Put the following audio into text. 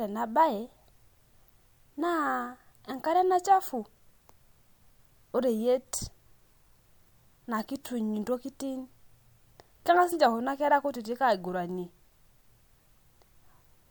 enabae na enkare ena chafu oreyiet na kituny ntokitin kangas ninye kuna kera kutitik aiguranie,